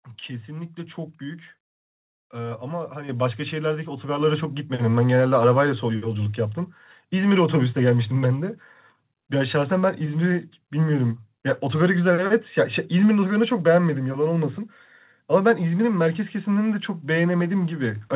Kesinlikle çok büyük. Ee, ama hani başka şehirlerdeki otogarlara çok gitmedim. Ben genelde arabayla sol yolculuk yaptım. İzmir otobüste gelmiştim ben de. Ya şahsen ben İzmir'i bilmiyorum. Ya otogarı güzel evet. Ya şey, İzmir'in otogarını çok beğenmedim yalan olmasın. Ama ben İzmir'in merkez kesimlerini de çok beğenemedim gibi.